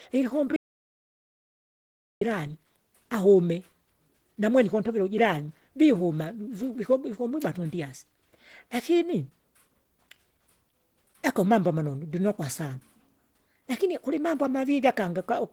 ili kumbe ujirani, ahume, namwene ikuntovera ujirani, vihuma vivi viko vikumwibata undyasi. Lakini ako mambo amanunu, ndinokwa sana, lakini kulimambo amavivi akangi aka